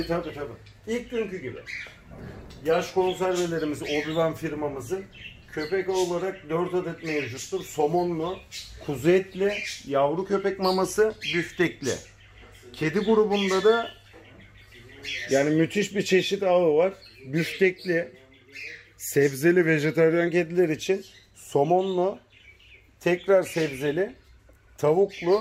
tabi tabi. İlk günkü gibi. Yaş konservelerimiz Obi-Wan firmamızın köpek olarak 4 adet mevcuttur. Somonlu, kuzu etli, yavru köpek maması, büftekli. Kedi grubunda da yani müthiş bir çeşit avı var. Büftekli, sebzeli vejetaryen kediler için somonlu, tekrar sebzeli, tavuklu,